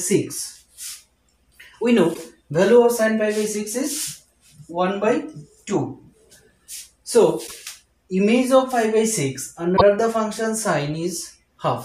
6. We know value of sine by 6 is 1 by 2. So image of pi by 6 under the function sine is half.